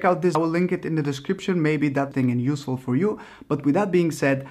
out this will link it in the description. Maybe that interesting and useful for you. But with that being said,